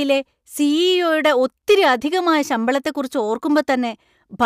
C. E. ഒ.യുടെ ഒത്തിരി അധികമായ ശമ്പളത്തെ കുറിച്ച് ഓർക്കുമ്പോ തന്നെ